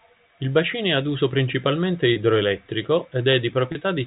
Il bacino è ad uso principalmente idroelettrico ed è di proprietà di